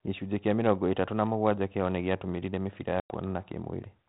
Gĩcunjĩ kĩa mĩrongo ĩtatũ na mũgwanja kĩao nĩgĩatũmĩrire mĩbĩra kuonana kĩ-mwĩrĩ